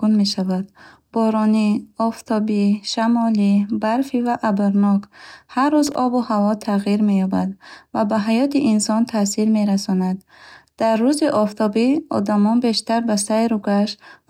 мешавад: боронӣ, офтобӣ, шамолӣ, барфӣ ва абрнок. Ҳар рӯз обу ҳаво тағйир меёбад ва ба ҳаёти инсон таъсир мерасонад. Дар рӯзи офтобӣ одамон бештар ба сайру гаш